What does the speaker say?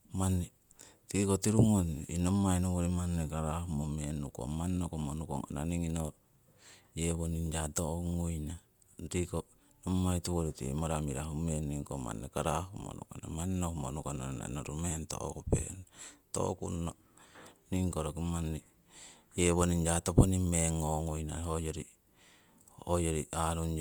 Manni, tiko tirungo tii nommai nowori manni karahumo meng nukong, manni nokomo nukong ana ningii yewoning ya meng to'kunguina? Tiko nommai tiwori tii mara mirahu meng ningii ko manni karahumo nukana, manni nohuma nukana ana noru meng to'kupenana, to'kunno ningi ko manni yewoning ya meng topowoning ngo nguina, hoyori hoyori aarung